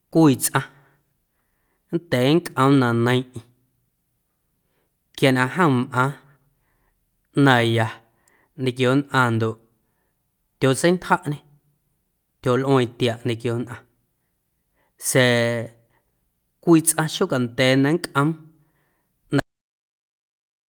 Cwii tsꞌaⁿ nnda̱a̱ nncꞌoom na neiiⁿꞌeⁿ quia na jom mꞌaaⁿ na ya ñequio nnꞌaⁿ ndoꞌ tyotseintjaꞌñê, tyolꞌueeⁿ tiaꞌ ñequio nnꞌaⁿ sa̱a̱ cwii tsꞌaⁿ xocanda̱a̱ na nncꞌoom na